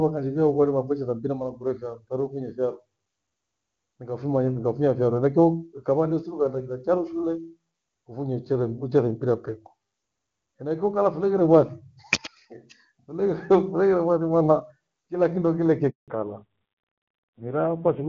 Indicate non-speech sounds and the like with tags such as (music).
vakanjivia ukweli wafucheza mpira mara kurekaa varuku nyeshewa nikafuma hii nikafunya kyaro henachio ukavadi siku ghaveta tanshule uvunyi mchethe uchethe mpira keko. Henachio kala fure kirokuathi (laughs) kule (laughs) fule iovathi maana kila kindo kileke kikala. Mera kwashukuru